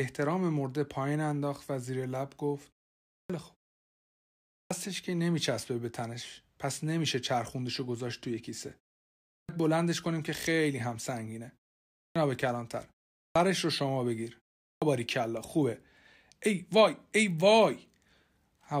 احترام مرده پایین انداخت و زیر لب گفت خیلی خوب دستش که چسبه به تنش پس نمیشه رو گذاشت توی کیسه باید بلندش کنیم که خیلی هم سنگینه جناب کلانتر سرش رو شما بگیر آباری کلا خوبه ای وای ای وای